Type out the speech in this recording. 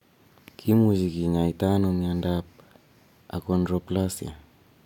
Kimuche kinyaita ano miondap achondroplasia?